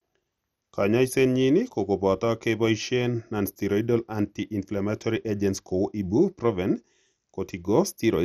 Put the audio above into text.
Kanyaisenyin ko kopoto kepoisien nonsteroidal anti inflammatory agents kou Ibuprofen, corticosteroids,